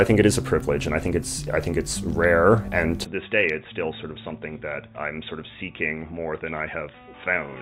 think it is a privilege, and I think it's I think it's rare, and to this day, it's still sort of something that I'm sort of seeking more than I have found.